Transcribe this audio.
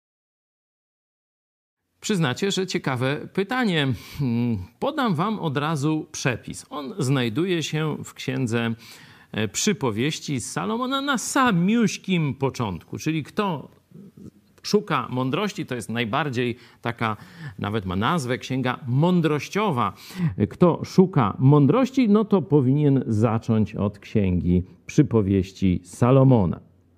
Przyznacie, że ciekawe pytanie. Hmm, podam wam od razu przepis. On znajduje się w księdze e, przypowieści z Salomona na samiuśkim początku. Czyli kto szuka mądrości, to jest najbardziej taka, nawet ma nazwę, księga mądrościowa. Kto szuka mądrości, no to powinien zacząć od księgi przypowieści Salomona.